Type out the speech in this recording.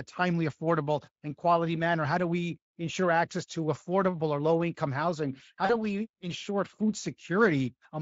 timely, affordable, and quality manner? How do we ensure access to affordable or low income housing? How we ensure food security